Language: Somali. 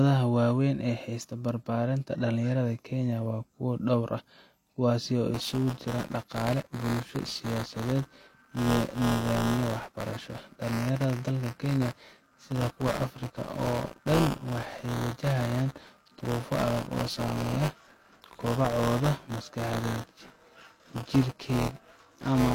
waaweyn ee haysta barbaarinta dhalinyarada ee Kenya waa kuwo dhowr ah, kuwaas oo isugu jira dhaqaale, bulsho, siyaasadeed iyo nidaamyo waxbarasho. Dhalinyarada dalka Kenya sida kuwa Afrika oo dhan waxay wajahayaan duruufo adag oo saameeya kobacooda maskaxeed, jidheed, iyo